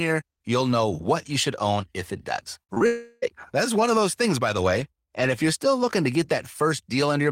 here, you'll know what you should own if it does. Real That's one of those things, by the way. And if you're still looking to get that first deal under your